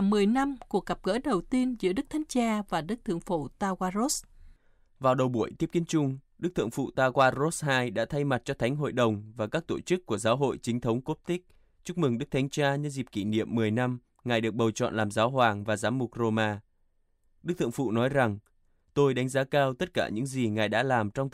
10 năm cuộc gặp gỡ đầu tiên giữa Đức Thánh Cha và Đức Thượng phụ Tawaros. Vào đầu buổi tiếp kiến chung, Đức Thượng Phụ Tawaros II đã thay mặt cho Thánh Hội đồng và các tổ chức của giáo hội chính thống Coptic chúc mừng Đức Thánh Cha nhân dịp kỷ niệm 10 năm Ngài được bầu chọn làm giáo hoàng và giám mục Roma. Đức Thượng Phụ nói rằng, Tôi đánh giá cao tất cả những gì Ngài đã làm trong